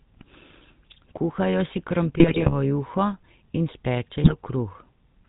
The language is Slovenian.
Kuhajo si krompirjevo juho in spečejo kruh.